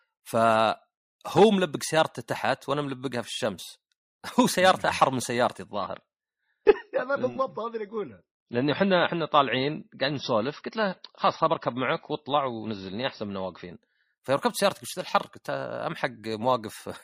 فهو ملبق سيارته تحت وانا ملبقها في الشمس هو سيارته احر من سيارتي الظاهر هذا بالضبط هذا اللي اقوله لاني احنا احنا طالعين قاعدين نسولف قلت له خلاص بركب معك واطلع ونزلني احسن من واقفين فركبت سيارتك وش الحر قلت ام حق مواقف